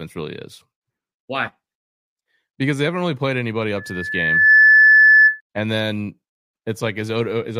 really is. Why? Because they haven't really played anybody up to this game, and then it's like is is